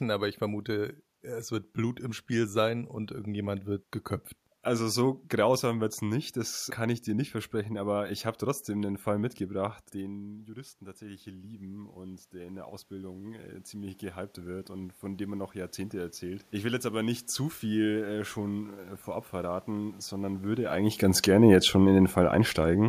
aber ich vermute, es wird Blut im Spiel sein und irgendjemand wird geköpft. Also so grausam wird's nicht, das kann ich dir nicht versprechen, aber ich habe trotzdem einen Fall mitgebracht, den Juristen tatsächlich lieben und der in der Ausbildung äh, ziemlich gehypt wird und von dem man noch Jahrzehnte erzählt. Ich will jetzt aber nicht zu viel äh, schon äh, vorab verraten, sondern würde eigentlich ganz gerne jetzt schon in den Fall einsteigen